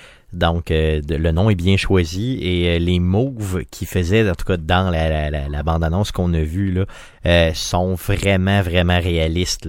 Donc, euh, le nom est bien choisi et les moves qui faisait, en tout cas dans la, bande-annonce qu'on a vue, là, sont vraiment, vraiment réalistes.